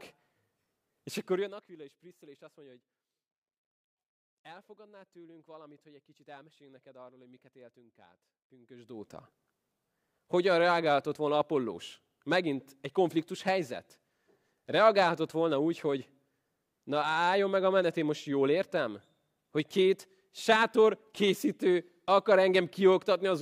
És akkor jön Aquila és Priscilla, és azt mondja, hogy elfogadnál tőlünk valamit, hogy egy kicsit elmeséljünk neked arról, hogy miket éltünk át, pünkösd dóta hogyan reagálhatott volna Apollós? Megint egy konfliktus helyzet. Reagálhatott volna úgy, hogy na álljon meg a menet, én most jól értem? Hogy két sátor készítő akar engem kioktatni az